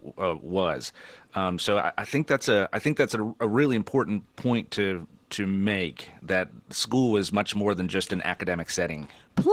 uh, was. Um, so I, I, think that's a I think that's a, a really important point to to make that school was much more than just an academic setting. Plus,